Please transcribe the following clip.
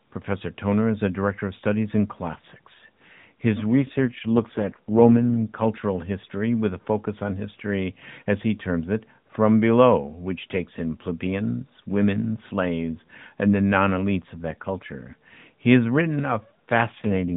Professor Toner is a Director of Studies in Classics. His research looks at Roman cultural history with a focus on history, as he terms it, from below, which takes in plebeians, women, slaves, and the non elites of that culture. He has written a fascinating